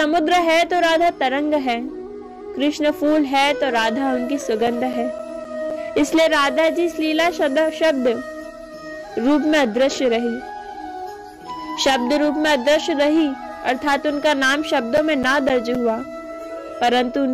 समुद्र है तो राधा तरंग है कृष्ण फूल है तो राधा उनकी सुगंध है इसलिए राधा जी लीला शब्द रूप में अदृश्य रही शब्द रूप में अदृश्य रही अर्थात उनका नाम शब्दों में ना दर्ज हुआ परंतु